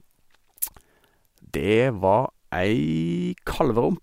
Det var ei kalverumpe.